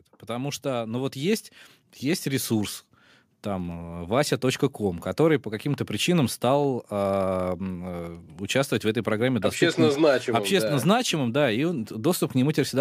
Потому что, ну вот есть, есть ресурс, там, э, вася.ком, который по каким-то причинам стал а, э, участвовать в этой программе. Доступным, общественно значимым. Общественно да. значимым, да, и доступ к нему теперь всегда